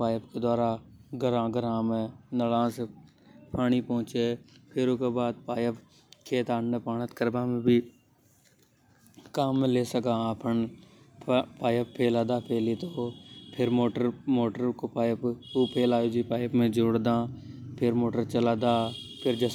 पाइप के द्वारा घरा धारा में नला से जावे। फेर ऊके बाद पाइप खेता ने पाणत कर बा करने भी काम ले सका। फेर मोटर चला दा फेर जसा